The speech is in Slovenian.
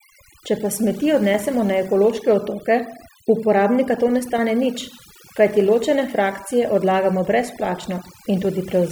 Če pa smeti odnesemo na ekološke otoke, uporabnika to ne stane nič, kajti ločene frakcije odlagamo brezplačno in tudi